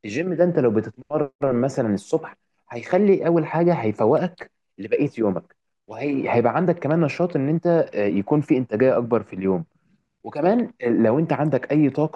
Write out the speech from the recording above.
الجيم ده انت لو بتتمرن مثلا الصبح هيخلي اول حاجه هيفوقك لبقيه يومك وهيبقى عندك كمان نشاط ان انت آه، يكون في انتاجيه اكبر في اليوم وكمان لو انت عندك اي طاقه